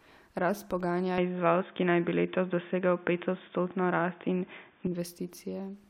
Rast poganja izvoz, ki naj bi letos dosegel petodstotno rast, in investicije.